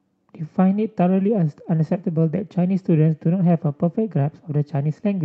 they find it thoroughly unacceptable that Chinese students do not have a perfect grasp to the Chinese